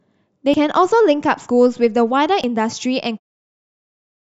they can also link up schools with the wider industry and community